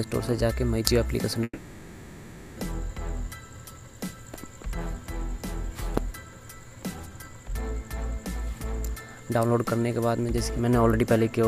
store से जाके मई जियो application download करने के बाद में जैसे मैंने ऑलरेडी पहले किया